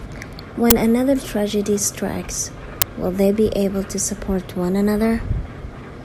When another tragedy strikes, will they be able to support one another?